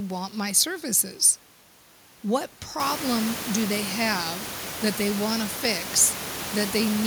want my services? What problem do they have that they want to fix that they